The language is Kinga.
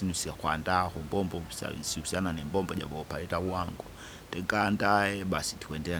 syakwandaa kumbombo vusa syusiana nimbombo javuopareta vuangu, ndingandae basi ndikwendelea